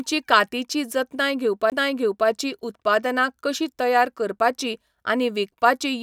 तुमचीं कातीची जतनाय घेवपाचीं उत्पादनां कशीं तयार करपाची आनी विकपाची